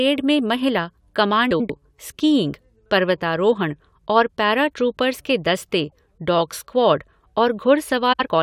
parade में महिला, commando, skiing, पर्वतारोहण और पैराट्रूपर्स के दस्ते, डॉग स्क्वायड और घुड़सवार